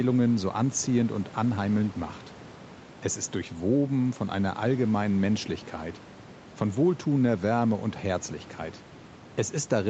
Erzählungen so anziehend und anheimelnd macht. Es ist durchwoben von einer allgemeinen Menschlichkeit, von wohltuender Wärme und Herzlichkeit. Es ist